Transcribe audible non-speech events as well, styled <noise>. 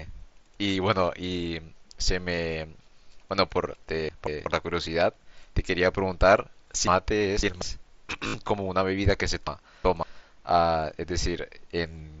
Y bueno, y se me, bueno, por, te- por la curiosidad, te quería preguntar si el mate es <clears throat> como una bebida que se toma ah, es decir, en